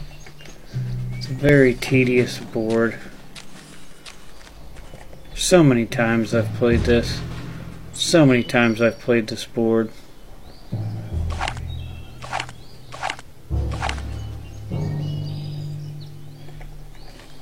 It's a very tedious board. So many times I've played this. So many times I've played this board.